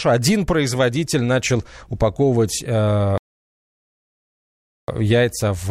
один производитель начал упаковывать э, яйца в